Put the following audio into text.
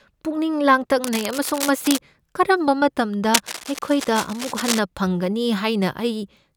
ꯄꯨꯛꯅꯤꯡ ꯂꯥꯡꯇꯛꯅꯩ ꯑꯃꯁꯨꯡ ꯃꯁꯤ ꯀꯔꯝꯕ ꯃꯇꯝꯗ ꯑꯩꯈꯣꯏꯗ ꯑꯃꯨꯛ ꯍꯟꯅ ꯐꯪꯒꯅꯤ ꯍꯥꯏꯅ ꯑꯩ